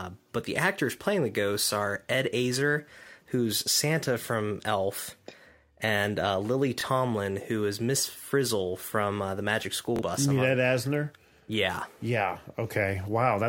but the actors playing the ghosts are Ed Azer, who's Santa from Elf, and uh, Lily Tomlin, who is Miss Frizzle from uh, The Magic School Bus. You mean Ed Asner? Yeah. Yeah. Okay. Wow. That's